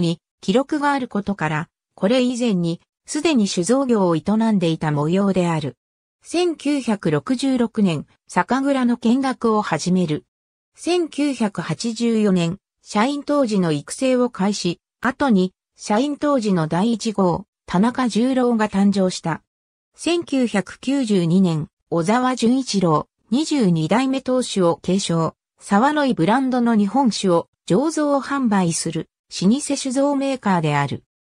に記録があることから、これ以前に、すでに酒造業を営んでいた模様である。1966年、酒蔵の見学を始める。1984年、社員当時の育成を開始、後に、社員当時の第一号、田中十郎が誕生した。1992年、小沢純一郎、22代目当主を継承、沢の井ブランドの日本酒を醸造販売する、老舗酒造メーカーである。